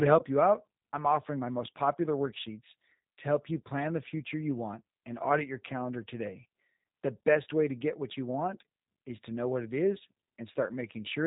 to help you out, I'm offering my most popular worksheets to help you plan the future you want and audit your calendar today. The best way to get what you want is to know what it is and start making sure